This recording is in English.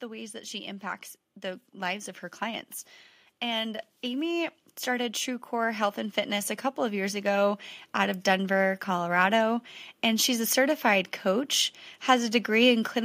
the ways that she impacts the lives of her clients. And Amy started True Core Health and Fitness a couple of years ago out of Denver, Colorado, and she's a certified coach, has a degree in